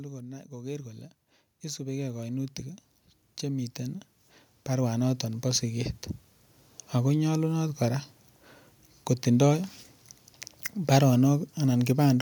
koker kole isubigei kainutik chemiten baruanoton bo siket akonyolunot kora kotindoi baronok anan kipandok